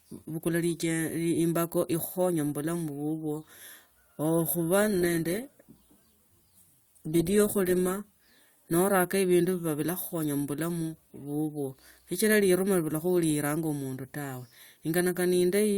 Bukula imbako ikhakonye khubulamu bubwo okhubwa nendu bidii ya khulima norakoa bindu bia bilakhukonya mu bulamu bubwa sichilia linuma libula lina mundu tawe lingani kani endayi